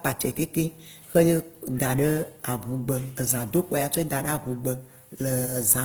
kpatsɛ kekeŋ xe da ɖe ahũ gbe, azã do kpoa atsɔ da ɖe ahũ gbe le zã